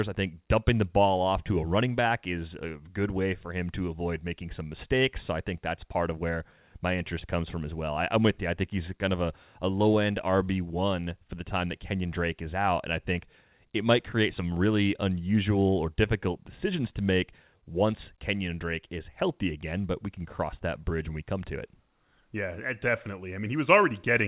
I think dumping the ball off to a running back is a good way for him to avoid making some mistakes. So I think that's part of where my interest comes from as well. I, am with you. I think he's kind of a, a low end RB1 for the time that Kenyon Drake is out. And I think it might create some really unusual or difficult decisions to make once Kenyon Drake is healthy again, but we can cross that bridge when we come to it. Yeah, eh, definitely. I mean, he was already getting